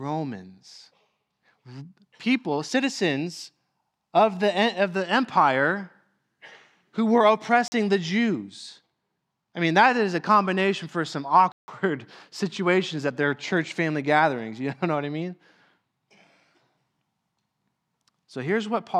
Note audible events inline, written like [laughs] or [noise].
Romans, people, citizens of the, of the empire who were oppressing the Jews. I mean, that is a combination for some [laughs] awkward situations at their church family gatherings. You know what I mean? So here's what Paul